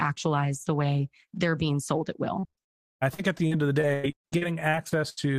actualize the way they're being sold at will. I think at the end of the day, getting access to